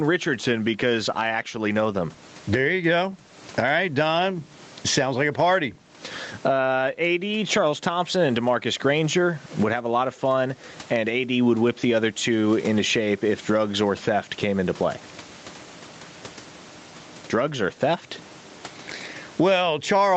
Richardson because I actually know them. There you go. All right, Don. Sounds like a party. Uh, AD, Charles Thompson, and Demarcus Granger would have a lot of fun, and AD would whip the other two into shape if drugs or theft came into play. Drugs or theft? Well, Charles,